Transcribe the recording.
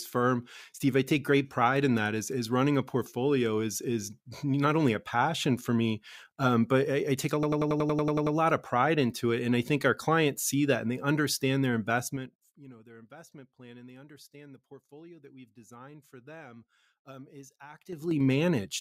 firm. Steve, I take great pride in that. Is is running a portfolio is is not only a passion for me, um, but I, I, take a lot of pride into it, and I think our clients see that and they understand their investment, you know, their investment plan, and they understand the portfolio that we've designed for them um, is actively managed,